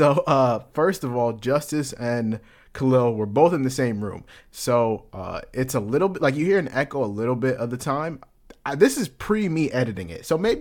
So, uh, first of all, Justice and Khalil were both in the same room. So, uh, it's a little bit like you hear an echo a little bit of the time. I, this is pre me editing it. So, maybe